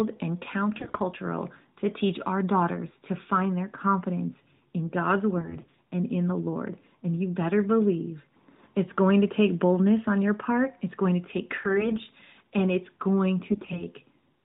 and countercultural to teach our daughters to find their confidence in God's word and in the Lord. And you better believe it's going to take boldness on your part, it's going to take courage, and it's going to take